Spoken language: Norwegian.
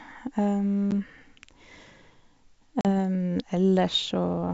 Ellers så...